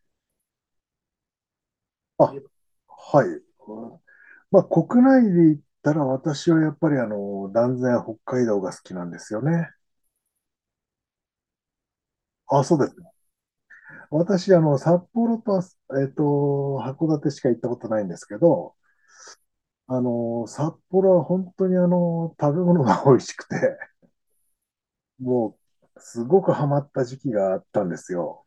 あ、はい。うんまあ、国内で言ったら私はやっぱりあの、断然北海道が好きなんですよね。あ、そうですね。私、あの、札幌とえっと、函館しか行ったことないんですけど、あの、札幌は本当にあの、食べ物が美味しくて、もう、すごくハマった時期があったんですよ。